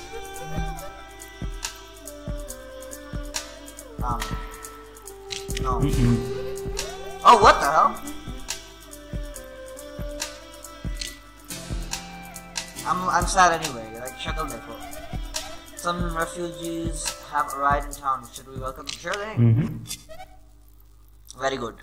Um, no. Mm Oh, what the hell? I'm sad anyway, like, shakal dekho. Some refugees have arrived in town. Should we welcome them? Sure thing. Mm -hmm. Very good.